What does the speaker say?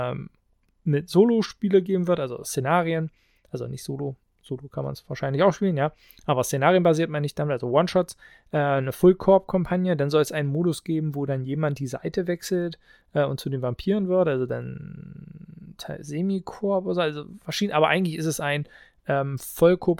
mit Solo-Spiele geben wird, also Szenarien, also nicht Solo, Solo kann man es wahrscheinlich auch spielen, ja, aber Szenarien basiert man nicht damit, also One-Shots, äh, eine Full-Corp-Kampagne, dann soll es einen Modus geben, wo dann jemand die Seite wechselt äh, und zu den Vampiren wird, also dann Semi-Corp oder so, also verschieden, aber eigentlich ist es ein ähm, voll